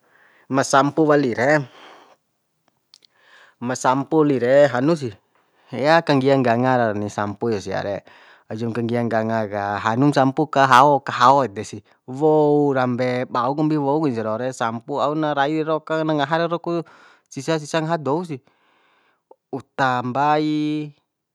ma sampu wali re ma sampu li re hanu sih kanggia ngganga rau ni sampu sia re aujam kanggia ngganga ka hanum sampu kahao kahao ede sih wou rambe bau kombi wou kain sia doho re sampu au na rai ro ka na ngaha ro ku sisa sisa ngaha dou sih uta mbai